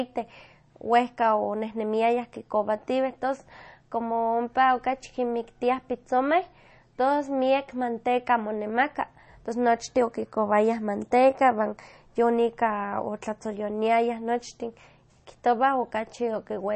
wehka onehnemiayah kikowatiweh tos como ompa okachi kinmiktiah pitzimeh, tos miak manteca monemaka, tos nochtih okikowayah manteca, iwan yon ika otlatzoyoniayah nochtin, kihtowa okachi